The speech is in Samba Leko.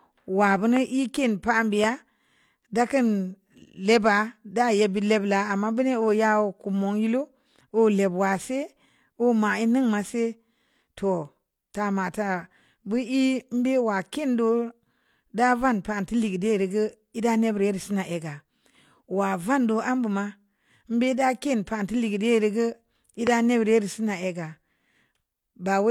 wa buni e’ kin pa bia’ daa’ kan le'ba da ye'bii le'h la ama buni o’ ya wo kum mo'o’ yelu o’ le'g wa se’ o’ ma nneŋ ma se’ toh ta ma ta bu ii mbe’ wa kin do'o’ da van pa te li gə de’ reu gə e’ da ne’ bure’ sina aga wa van do am bu ma mbe’ da kin pan te’ ligi de’ ri gə ida ne’ bure’ sina a'ga ba